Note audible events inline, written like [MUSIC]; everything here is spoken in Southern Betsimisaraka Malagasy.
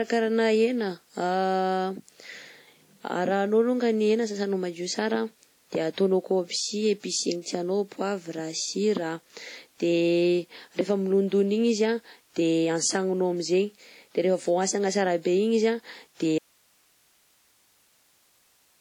Fikarakarana hena: [HESITATION] arahanao alongany hena sasana madio sara, de ataonao akao aby sy épices zegny tianao poavra, sira, de rehefa milondona igny izy an de antsagninao aminjegny de rehefa vaoantsagnana sara be igny izy a de hamburgers.